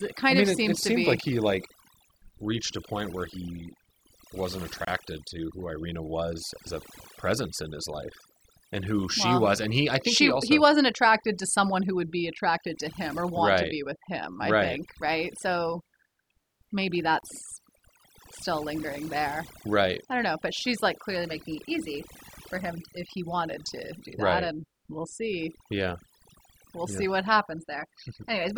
It kind I mean, of it, seems it to seemed be like he like reached a point where he wasn't attracted to who Irina was as a presence in his life and who she well, was and he i think she, he also he wasn't attracted to someone who would be attracted to him or want right. to be with him i right. think right so maybe that's still lingering there right i don't know but she's like clearly making it easy for him if he wanted to do that, right. and we'll see. Yeah, we'll yeah. see what happens there. Anyways,